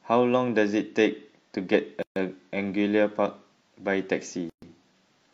how long does it take to get Angullia Park by taxi